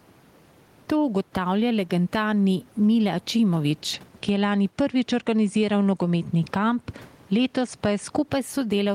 To ugotavlja legendarni Mile Ačimović, ki je lani prvič organiziral nogometni kamp, letos pa je skupaj s sodelavci